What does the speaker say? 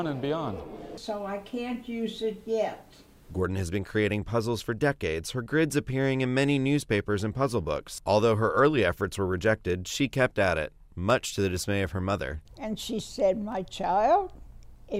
and beyond. So I can't use it yet. Gordon has been creating puzzles for decades, her grids appearing in many newspapers and puzzle books. Although her early efforts were rejected, she kept at it, much to the dismay of her mother. And she said, My child,